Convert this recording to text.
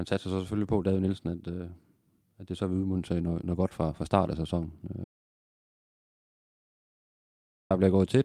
satte sig så selvfølgelig på, David Nielsen, at, øh, at det så vil udmunde sig noget, noget godt fra, fra start af sæsonen. Øh, der bliver gået til